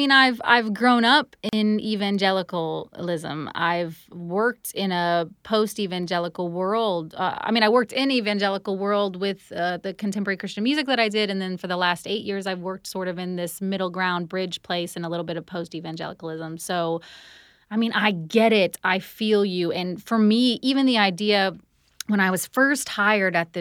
mean, I've I've grown up in evangelicalism. I've worked in a post-evangelical world. Uh, I mean, I worked in evangelical world with uh, the contemporary Christian music that I did and then for the last 8 years I've worked sort of in this middle ground bridge place and a little bit of post-evangelicalism. So I mean, I get it. I feel you. And for me, even the idea when I was first hired at